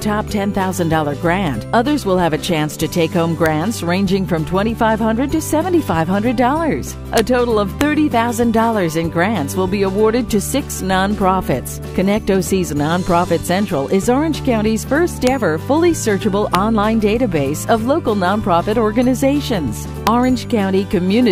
top $10,000 grant, others will have a chance to take home grants ranging from $2,500 to $7,500. A total of $30,000 in grants will be awarded to six nonprofits. Connect OC's Nonprofit Central is Orange County's first ever fully searchable online database of local nonprofit organizations. Orange County Community